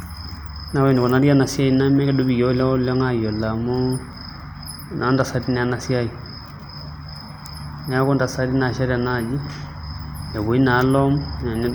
naa ore enikunari ena siai nemekidup iyiook ilewa oleng' aayiolo amu enoontasati naa ena siai neeku intasati naashet ena aji nepuoi naa iloom enaa